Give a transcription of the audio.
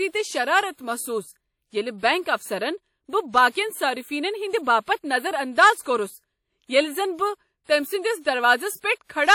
تہٕ شرارتھ محسوٗس، ییٚلہ بنٛک افسرن بہٕ باقین صارفینن ہنٛدِ باپتھ نظر انداز کوٚرس، ییٚلہ زن بہٕ تٔمۍ سٕنٛدس دروازس پیٹھ کھڑا